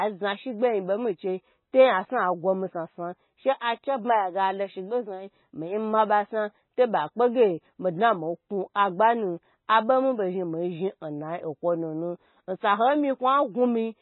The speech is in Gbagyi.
a zna shegbe bomi chie to nyasnu go mi snusnun she a che bma ya ge a go shegbe bochie mi masna to be kpagye mi kwu agbmanu a bo mi zhni nyai n sa hie n miknu gwumi